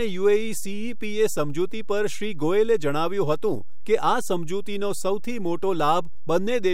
UAE CEPA સમજૂતી પર શ્રી ગોયલે જણાવ્યું હતું કે, આ સમજૂતીનો સૌથી મોટો લાભ બંને